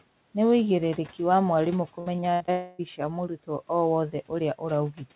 nĩ wũigĩrĩrĩki wa mwarimũ kũmenya ndariri cia mũrutwo owothe ũria ũraũgitwo.